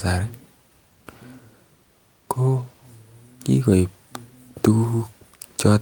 kasari ko kikoib tuguk choton